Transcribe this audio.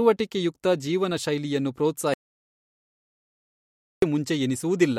ಚಟುವಟಿಕೆಯುಕ್ತ ಜೀವನ ಶೈಲಿಯನ್ನು ಪ್ರೋತ್ಸಾಹಿಸುವುದು ಮುಂಚೆಯೆನಿಸುವುದಿಲ್ಲ